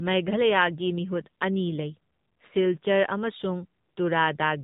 ꯃꯦꯘꯥꯂꯌꯥꯒꯤ ꯃꯤꯍꯨꯠ ꯑꯅꯤ ꯂꯩ, ꯁꯤꯜꯆꯔ ꯑꯃꯁꯨꯡ ꯇꯨꯔꯥꯗꯒꯤ